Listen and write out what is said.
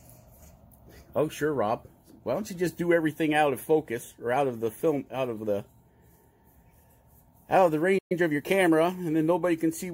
Oh, sure, Rob. Why don't you just do everything out of focus or out of the film, out of the out of the range of your camera, and then nobody can see